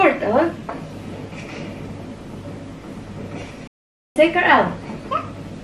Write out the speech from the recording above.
kort hoor. zeker al?